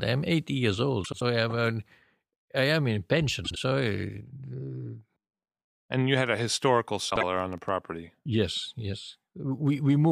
I'm 80 years old, so I have an, I am in pension. So. I, uh, and you had a historical cellar on the property. Yes, yes we, we